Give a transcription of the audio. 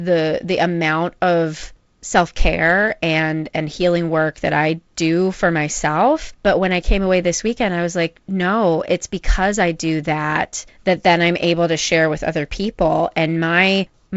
the the amount of self-care and and healing work that i do for myself but when i came away this weekend i was like no it's because i do that that then i'm able to share with other people and my